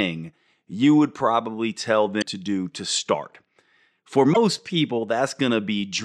you would probably tell them to do to start? For most people, that's going to be